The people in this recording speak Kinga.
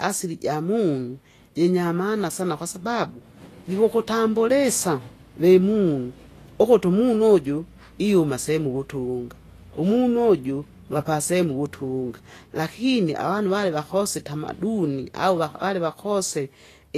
iasili jamunu jinyamana sana kwasababu, jikukutambulisa vimunu, ukuti umunu uju iuma sehemu wutunga, umunu uju wapasehemu wutunga. Lakini avanu wale wakose itamaduni au wa- wale wakose